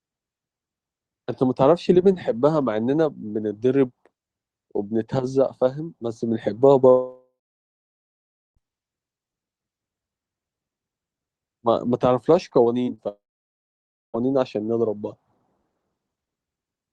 انت ما تعرفش ليه بنحبها مع اننا بنتدرب وبنتهزق فاهم بس بنحبها برضه ما, ما تعرفلاش قوانين فاهم قوانين عشان نضرب بقى